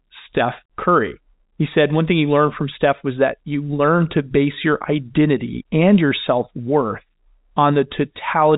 Steph Curry. He said one thing he learned from Steph was that you learn to base your identity and your self worth on the totality